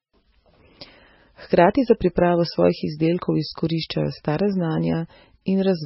Hkrati za pripravo svojih izdelkov izkoriščajo stara znanja in